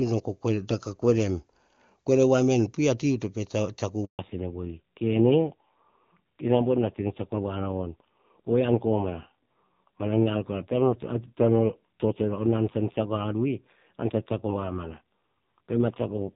tivui, ka koerem, koere voaem veni, a ti vui to pe tsiako upas voi, ke ene, kina bon via, tsene tsiako voa nao voni, po ve am komana. Ma na mi ar kora, taim nor tso tsoe nor, o nan tsan tsiako ar vui, ean tsa tsiako vamana. Baim a